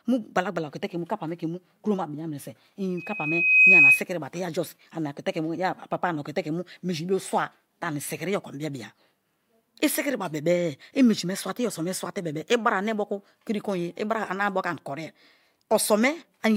me ke mu̱ kromabia in kapame mie ani asikiri bat ye a just ani okite ke mu minji bio swa te ani sikiri i oko bebia i sikiriba bebe-e i minji me swa te i oson me swate ibra ane moku kiri konye ibra ane moku ani korie oson me